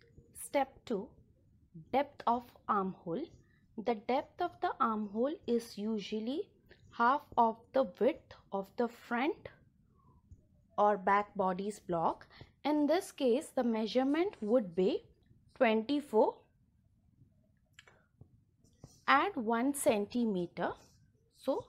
Step 2 Depth of armhole The depth of the armhole is usually half of the width of the front or back bodice block. In this case, the measurement would be 24. Add 1 centimeter, so